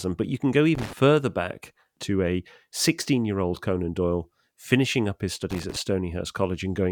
but you can go even further back to a 16 year old Conan Doyle finishing up his studies at Stonyhurst College and going